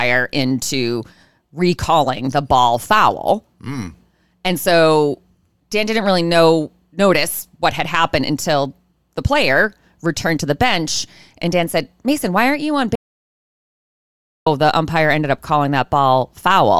into recalling the ball foul. Mm. And so Dan didn't really know notice what had happened until the player returned to the bench. And Dan said, Mason, why aren't you on oh, the umpire ended up calling that ball foul.